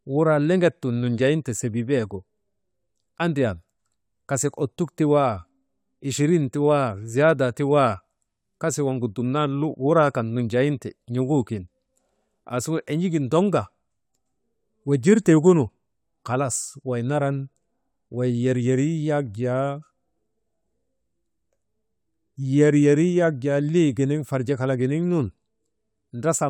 wuraa leŋek tun nunjayinte sebiibayegu andriyan kasik ottik ti waa, ichirin ti waa ziyaadaa ti waa, kasii waŋgu dumnan wuraa kan nunjayin te n̰oŋuugin en̰igin ndoŋka wojir tiigunu halas wey naran wey yeryerii yak jaa liginiŋ farjekalaginiŋ nun ndrasan